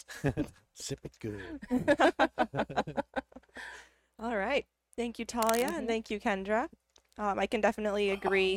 Sip it good. All right. Thank you, Talia, mm-hmm. and thank you, Kendra. Um, I can definitely agree.